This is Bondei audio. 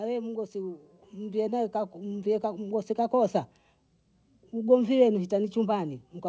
nawe mgosi mgosi kakosa, ugomvi wenu itani chumbani, mkabwa